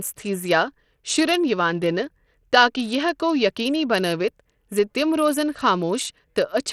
anaesthesia شُرٮ۪ن یِوان دِنہٕ تاکہِ یہِ ہٮ۪کو یقیٖنی بنٲوِتھ زِ تِم رۄزن خاموش تہٕ ٲچھن